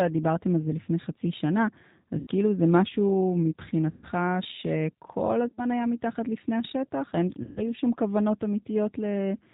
דיברתם על זה לפני חצי שנה, אז כאילו זה משהו מבחינתך שכל הזמן היה מתחת לפני השטח? אין, לא היו שם כוונות אמיתיות ל,